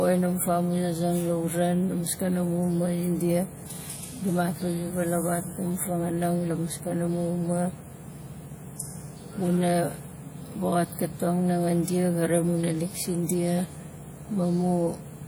woxin amu famuzasang lauran la maskana mu uma zindia dimas wat amu fangaanang la maskana mu uma kuna voxatkatong nanga dia varawa amu naalik sindia ma mu